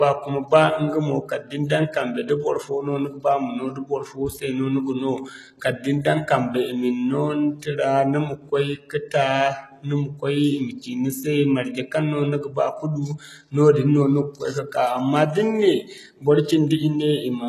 ba kuma ba ɲga mo kala da ni daŋ kambe da barfo no ni ga ba ma no da barfo se no ni ga no kala da ni daŋ kambe i na ni'no ni tira, ni ma koy ka ta, ni ma koy i ma cii ni se marje kaŋ no ni ga ba kulu noodin no ni ga koy ka'ka. Amma da ni ne bor cindi i ne i man